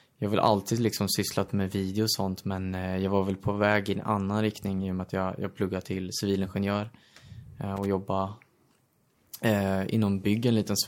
jag har väl alltid liksom sysslat med video och sånt men eh, jag var väl på väg i en annan riktning i och med att jag, jag pluggade till civilingenjör eh, och jobbade inom bygg en liten